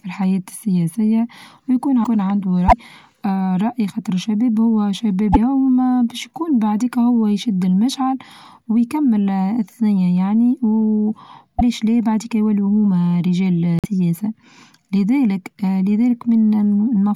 في الحياة السياسية ويكون ويكون عندو رأى اه رأي خاطر شباب هو شباب اليوم باش يكون بعديكا هو يشد المشعل ويكمل اه الثنية يعني وعلاش لي بعديكا ول هوما رچال سياسة لذلك اه لذلك من